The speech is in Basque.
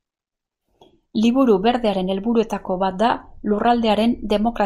Liburu Berdearen helburuetako bat da lurraldearen